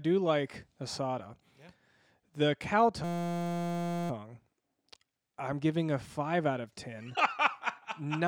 do like Asada. Yeah. The cow tongue, I'm giving a 5 out of 10.